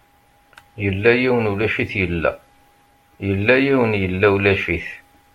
Yella yiwen ulac-it yella, yella yiwen yella ulac-it.